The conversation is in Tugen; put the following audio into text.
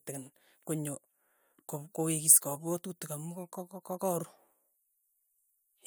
kitikin, konyo ko- kowekis kapwatutik amu ka- ka kakaru,